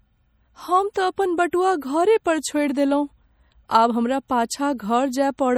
हम तँ अपन बटुआ घरे पर छोड़ि देलहुँ। आब हमरा पाछाँ घर जाय